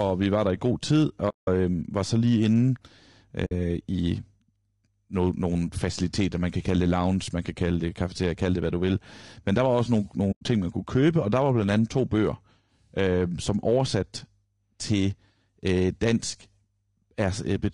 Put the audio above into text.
Og vi var der i god tid, og øh, var så lige inde øh, i no, nogle faciliteter, man kan kalde det lounge, man kan kalde det kafeteria, kalde det hvad du vil. Men der var også nogle, nogle ting, man kunne købe, og der var blandt andet to bøger, øh, som oversat til øh, dansk er, altså, øh,